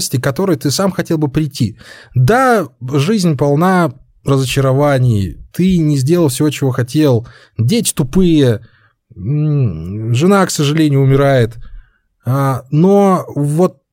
к которой ты сам хотел бы прийти. Да, жизнь полна разочарований, ты не сделал всего, чего хотел, дети тупые, жена, к сожалению, умирает. А, но вот